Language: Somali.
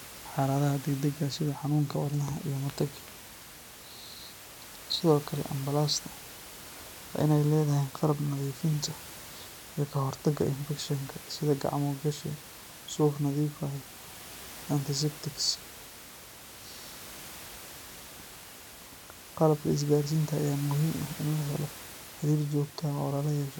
xaaladaha degdega ah sida xanuunka wadnaha iyo matag. Sidoo kale, ambalaasta waa in ay leedahay qalabka nadiifinta iyo ka hortagga infekshinka, sida gacmo gashi, suuf nadiif ah, iyo antiseptics. Qalabka isgaarsiinta ayaa muhiim u ah in la helo xiriir joogto ah oo lala yeesho